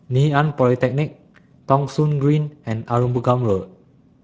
Ngee Ann Polytechnic Thong Soon Green and Arumugam Road